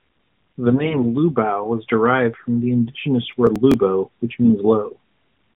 The name Lubao was derived from the indigenous word "lubo" which means low.